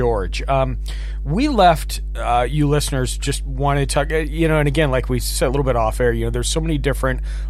McGeorge. Um, we left uh, you listeners just wanted to talk, uh, you know, and again, like we said a little bit off air, you know, there's so many different